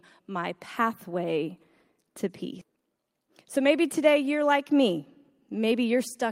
my pathway to peace. So maybe today you're like me. Maybe you're stuck